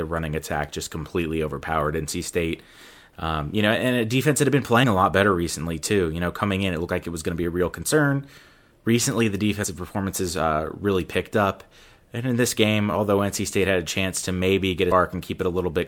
running attack just completely overpowered NC State. Um, you know, and a defense that had been playing a lot better recently too. You know, coming in, it looked like it was going to be a real concern. Recently, the defensive performances uh, really picked up, and in this game, although NC State had a chance to maybe get a spark and keep it a little bit